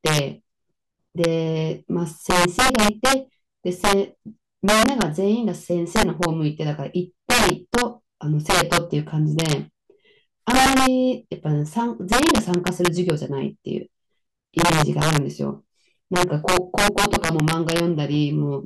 て、で、まあ、先生がいて、で、せ、みんなが全員が先生の方を向いて、だから一対とあの生徒っていう感じで、あんまりやっぱ、ね、参全員が参加する授業じゃないっていうイメージがあるんですよ。なんかこう高校とかも漫画読んだり、もう